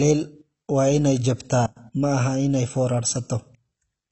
qallayl: Waa in ay jabtaa, ma aha in ay foorarsato"